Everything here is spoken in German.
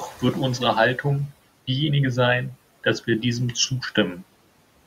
wird unsere Haltung diejenige sein, dass wir diesem zustimmen.